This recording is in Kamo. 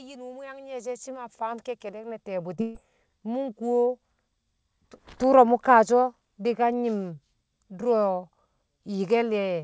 yin wṵ mṵ yang nye̱shi̱ shi̱ma faam ke̱kke̱ de̱k le̱ ti̱ye̱ bṵti̱ mṵ nkuwo tṵro̱, mṵ kaashi̱ o̱ di̱kan nyi̱m dṵro̱ yi̱ke̱le̱